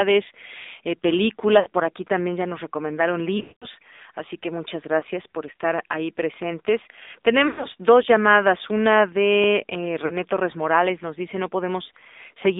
eh, películas. Por aquí también ya nos recomendaron libros, así que muchas gracias por estar ahí presentes. Tenemos dos llamadas, una de eh, René Torres Morales, nos dice no podemos seguir